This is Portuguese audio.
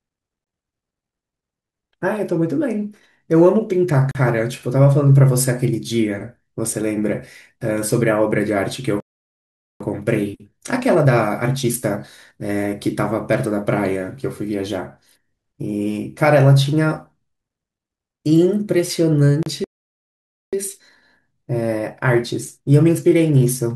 Ah, eu tô muito bem. Eu amo pintar, cara. Tipo, eu tava falando pra você aquele dia, você lembra, eh, sobre a obra de arte que eu comprei? Aquela da artista, eh, que tava perto da praia, que eu fui viajar. E, cara, ela tinha impressionantes, eh, artes. E eu me inspirei nisso